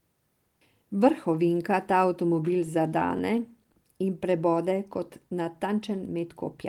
Vrh ovinka ta avtomobil zadane in prebode kot natančen met kopja.